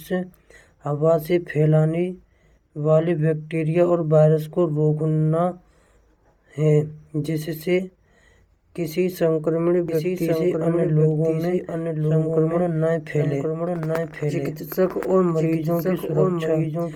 हवा से फैलाने वाले बैक्टीरिया और वायरस को रोकनो हय। जिस्सै किसी संक्रामणीय व्यक्ति सै अन्य लोगों माईं संक्रमण नै फिल्लाई। चिकित्सक और मरीजों की सुरक्ष